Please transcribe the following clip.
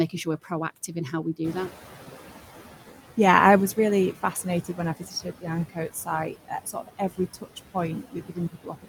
making sure we're proactive in how we do that. Yeah, I was really fascinated when I visited the Ancoat site. At uh, sort of every touch point, you're giving people